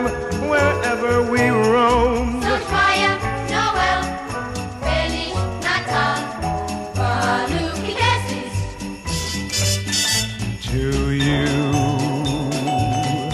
wherever we roam. So triumph, Noel, Feliz Natal, Baluki To you.